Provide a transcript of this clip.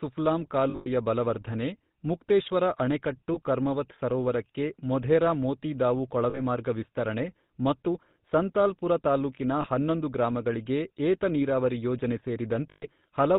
ಸುಫ್ಲಾಮ್ ಕಾಲುವೆಯ ಬಲವರ್ಧನೆ, ಮುಕ್ತೇಶ್ವರ ಅಣೆಕಟ್ಟು ಕರ್ಮವತ್ ಸರೋವರಕ್ಕೆ ಮೊಧೇರಾ ಮೋತಿ ದಾವು ಕೊಳವೆ ಮಾರ್ಗ ವಿಸ್ತರಣೆ ಮತ್ತು ಸಂತಾಲ್ ಪುರ ತಾಲ್ಲೂಕಿನ ಹನ್ನೊಂದು ಗ್ರಾಮಗಳಿಗೆ ಏತ ನೀರಾವರಿ ಯೋಜನೆ ಸೇರಿದಂತೆ